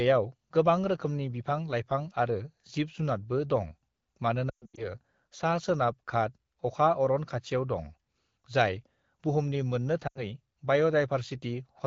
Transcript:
"बेयाव गोबां रोखोमनि बिफां-लाइफां आरो जिब-जुनादबो दं मानोना बेयो सा-सोनाब घाट अखा अरन खाथियाव दं, जाय बुहुमनि मोन्नो बाय'दाइभारसिटि